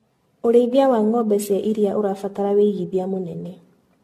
ũrĩithia wa ngombe cia iria ũrabatara wĩigithia mũnene.